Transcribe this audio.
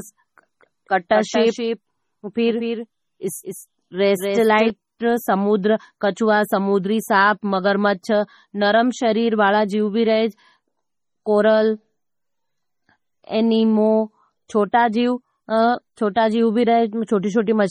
कटा शेप, समुद्र, कच्वा, समुद्री, साप, मगर मच्च, नरम शरीर वाला जीव भी रहे हैं कोरल, एनीमो, छोटा जीव भी रहे हैं छोटी-छोटी